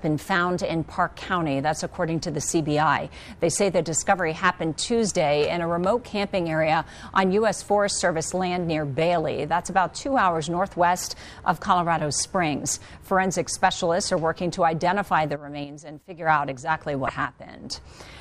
been found in Park County. That's according to the CBI. They say the discovery happened Tuesday in a remote camping area on U.S. Forest Service land near Bailey. That's about two hours northwest of Colorado Springs. Forensic specialists are working to identify the remains and figure out exactly what happened.